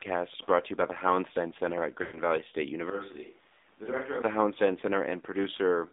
podcast brought to you by the Hauenstein Center at Grand Valley State University. The director of the Hauenstein Center and producer